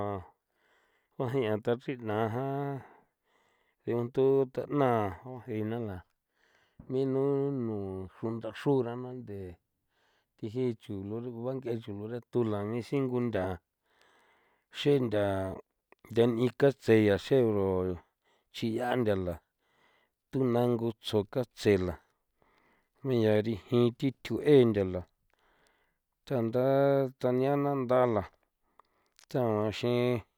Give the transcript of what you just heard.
guajiꞌa tatsina jan tsinto tajna ujina na la mino no xrunda xro ra na ndee thi ji chulo xru bang'e chu lo neto la nixin ngo ntha xe ntha ntha nikatse yaa xero chiya ntha la tuna ngo tsjo katse la mi yaa rijin thi thjuꞌe ntha la tanda tania na nda la tsaxin